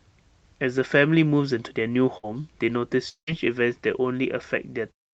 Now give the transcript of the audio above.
as A family moves into their new home they notice strange events that only affect their